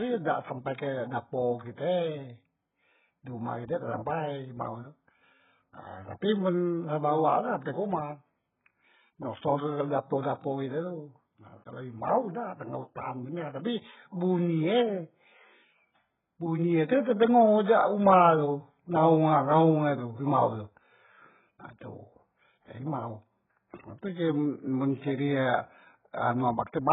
tadi dak sampai ke dapo kite, di uma kite dak sampai imau tu nah tapi men hambawak tu hampe ke uma nyosor ke dapo- dapo kite tu, nah kalo imau dak tengah utan tu nia, tapi bunyi e bunyi e tu tedengo jak uma tu ngau nga ngaung e tu imau tu, nah tu imau na tu ci men cirie anu aktip